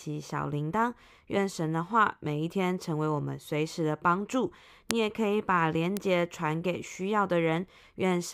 启小铃铛。愿神的话每一天成为我们随时的帮助。你也可以把连接传给需要的人。愿